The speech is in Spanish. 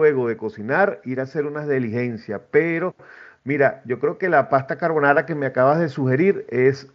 luego de cocinar ir a hacer unas diligencias, pero... Mira, yo creo que la pasta carbonara que me acabas de sugerir es